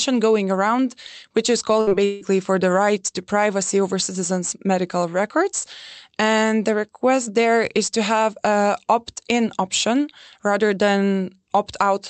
going around, which is calling basically for the right to privacy over citizens' medical records. And the request there is to have an opt in option rather than opt out